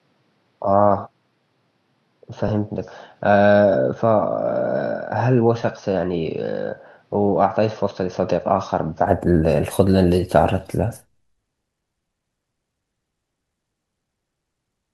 آه فهمتك آه فهل وثقت يعني آه وأعطيت فرصة لصديق آخر بعد ال- الخذلان الذي تعرضت له